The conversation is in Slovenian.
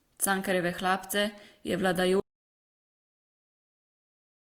Cankarjeve Hlapce je vladajoča